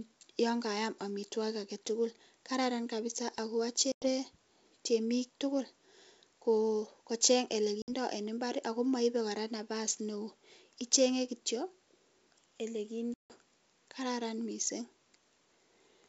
lalnjin mootinwek. achere tiemik tugul komin koroi amun maame nafasi neoo ichengei kityo ole gindoi, kararan missing